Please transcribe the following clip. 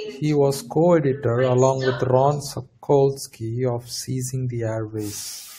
He was coeditor along with Ron Sakolsky of Seizing the